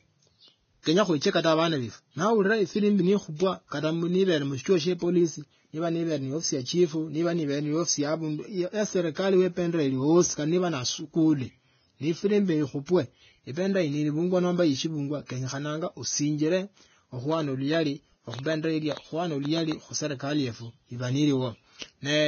kenya kuekie bana befwe nabaulina efirumbi nikhupwa kata nibele mshituo shya polisi nibe ni ofisi ya chifo niba nibele niofisi ya abandu ya serikali ye ebendera eli osi kata nibe ni askuli ne efirimbi ekhupwe ebendera ininibwa kenya khano usinjike khuana luyali khunendera ilya khuasi luyale khi serikali yetu iba neliyo ne